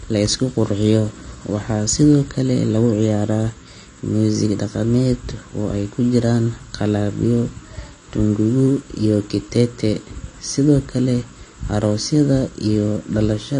la isku qurxiyo. Waxaa sidoo kale lagu ciyaaraa muusig dhaqameed oo ay ku jiraan qalabyo sida tung'ung'u iyo kitete. Sidoo kale, aroosyada iyo dhalashada